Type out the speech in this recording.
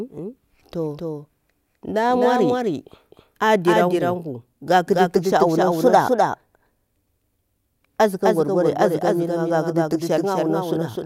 to mda a mauri aha dirangu ka ƙatu tuk sha auna suɗa azika gwargware azi ka miringa ƙagha